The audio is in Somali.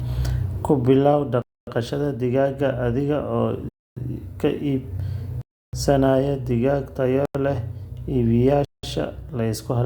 Ku bilow dhaqashada digaaga adiga oo ka iibsanaya digaag tayo leh iibiyeyaasha la isku